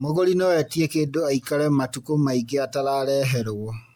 Mũgũri no etie kĩndũ aikare matukũ maingĩ atarareherwo